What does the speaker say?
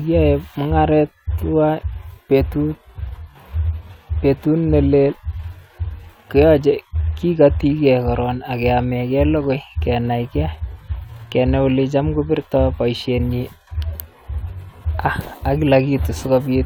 negiyoe mung'aret tuan betut betut ne lel koyoche kikotikei koron ak keamenkei logoi kenaikei kenai olecham kobirto boisienyin ak kila kitu sikobit